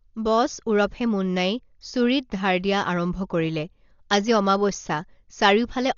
বছ ওৰফে মুন্নাই চুৰিত ধাৰ দিয়া আৰম্ভ কৰিলে আজি অমাৱস্যা চাৰিওফালে